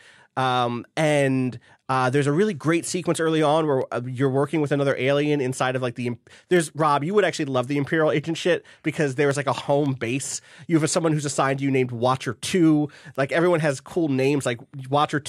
Um, and uh, there's a really great sequence early on where uh, you're working with another alien inside of like the. There's Rob. You would actually love the Imperial agent shit because there's like a home base. You have someone who's assigned to you named Watcher Two. Like everyone has cool names like Watcher